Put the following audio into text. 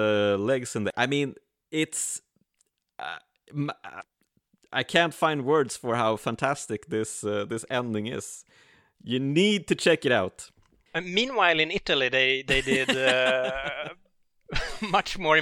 uh, legs in the I mean, it's uh, uh I can't find words for how fantastic this uh, this ending is. You need to check it out. And meanwhile, in Italy, they they did uh, much more